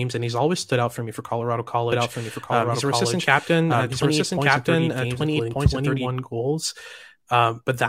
teams, and he's always stood out for me for Colorado College. Um, he's our assistant captain, uh, 28 points in 38 games, including 21 goals. Um, but